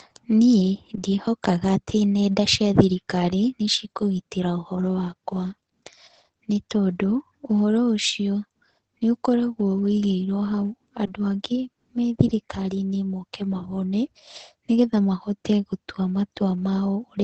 Niĩ ndiĩhokaga atĩ nenda cia thirikari nĩ cikũgitĩra ũhoro wakwa, nĩ tondũ, ũhoro ũcio, nĩ ũkoragwo ũigĩirwo hau andũ angĩ me thirikari-inĩ moke mawone, nĩgetha mahote gũtua matua mao ũrĩa